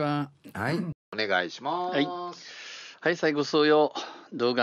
ははい、お願いしますはいはい最後数曜動画